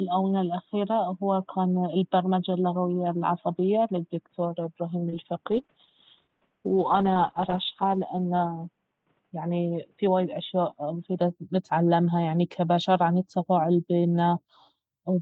الآونة الأخيرة اهو كان البرمجة اللغوية العصبية للدكتور إبراهيم الفقي وان أرشحه لانه يعني في وايد أشياء مفيدة نتعلمها يعني كبشر عن التفاعل بينا